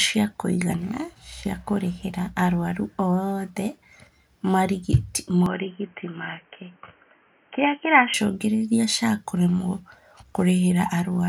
cia kũigana cia kũrĩhĩra arwaru oothe morigiti make. Kĩrĩa kĩracũngĩrĩria SHA kũremwo kũrĩhĩra arwaru